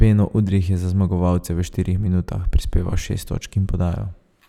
Beno Udrih je za zmagovalce v štirih minutah prispeval šest točk in podajo.